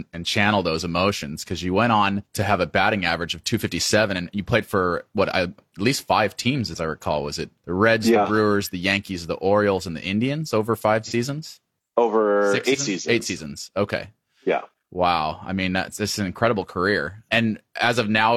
and, and channel those emotions because you went on to have a batting average of 257 and you played for what I, at least five teams, as I recall. Was it the Reds, yeah. the Brewers, the Yankees, the Orioles, and the Indians over five seasons? Over Six eight seasons? seasons? Eight seasons. Okay. Yeah. Wow. I mean, that's it's an incredible career. And as of now,